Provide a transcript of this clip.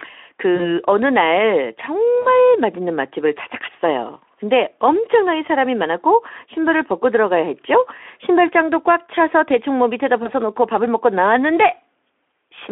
그 어느 날 정말 맛있는 맛집을 찾아갔어요. 근데 엄청나게 사람이 많았고 신발을 벗고 들어가야 했죠. 신발장도 꽉 차서 대충 뭐 밑에다 벗어놓고 밥을 먹고 나왔는데